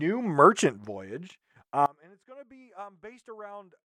new merchant voyage. Um,